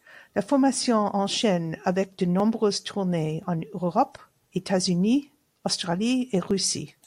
La formation enchaîne avec de nombreuses tournées en Europe, États-Unis, Australie et Russie.